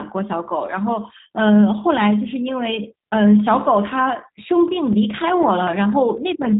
过小狗，然后，呃，后来就是因为，呃，小狗它生病离开我了，然后那段